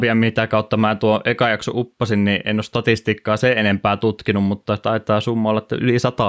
mitä kautta mä tuo eka jakso uppasin, niin en ole statistiikkaa se enempää tutkinut, mutta taitaa summa olla, että yli 100